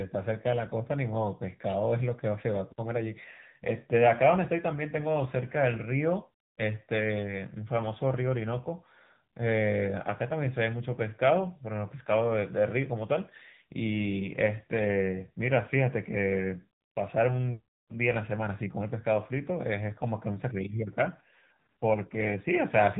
está cerca de la costa, ni modo, pescado es lo que se va a comer allí. Este, acá donde estoy también tengo cerca del río, este, un famoso río Orinoco. Eh, acá también se ve mucho pescado, pero no pescado de, de río como tal. Y este, mira, fíjate que pasar un día en la semana así comer pescado frito es, es como que un sacrificio acá. Porque sí, o sea,